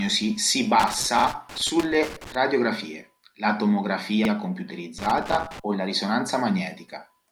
si bassa sulle radiografie, la Tomografia computerizzata, o la risonanza magnetica.